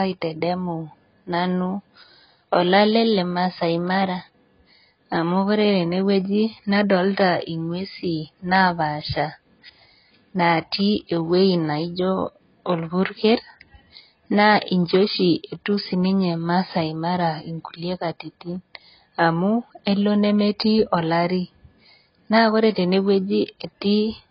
aitadamu nanu olale le maasai Mara amu wore tenewuoji nadolita inguesin naapaasha, naatii ewoji naijo orpurkel, naa ijo oshi etiu sininye Masai Mara inkulie katitin amu elo nemetii olari. Naa wore tenewuoji etii